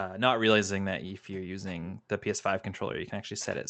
uh, not realizing that if you're using the PS5 controller, you can actually set it